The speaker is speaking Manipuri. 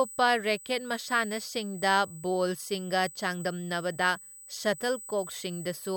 ꯑꯇꯣꯞꯄ ꯔꯦꯀꯦꯠ ꯃꯁꯥꯟꯅꯁꯤꯡꯗ ꯕꯣꯜꯁꯤꯡꯒ ꯆꯥꯡꯗꯝꯅꯕꯗ ꯁꯇꯜꯀꯣꯛꯁꯤꯡꯗꯁꯨ